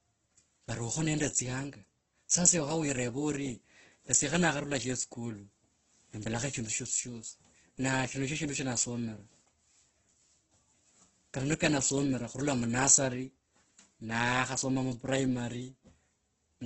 vari ukho nende tsyanga sasa kho wireva orii, esye kho nakhavula sheskulu embulakho e shindu shosi shosi na shino nisho shindu sha ndasomera kano niko ka nasomera khurula mu nursery nakhasoma mu primary